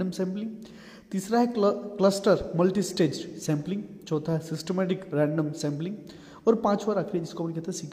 sampling तीसरा है cluster multi stage sampling चौथा है सिस्टमेटिक रैंडम सैम्पलिंग और पांचवा आखिरी जिसको हम कहते हैं